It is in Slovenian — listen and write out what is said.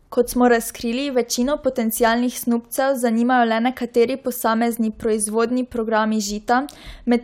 Kot smo razkrili, večino potencialnih snubcev zanimajo le nekateri posamezni proizvodni programi Žita,